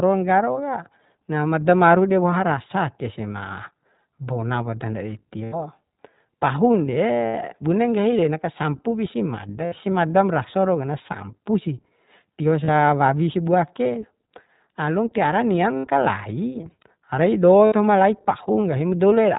nggaro ka na madamaru dei woha rasa ake si ma bona podan ndadi tio pahun de bune nggahi de na kasampup isi mada isi mraso rau ka na sampusih tiosa wawi sabua ake alum tiara nian makalai rai do tahom lao pahu nggahim dou lai